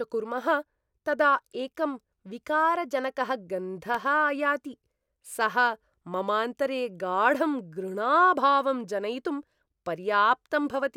च कुर्मः तदा एकं विकारजनकः गन्धः आयाति, सः ममान्तरे गाढं घृणाभावं जनयितुं पर्याप्तं भवति।